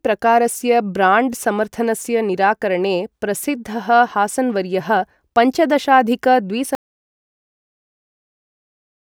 प्रकारस्य ब्राण्ड् समर्थनस्य निराकरणे प्रसिद्धः हासन् वर्यः, पञ्चदशाधिक द्विसहस्रं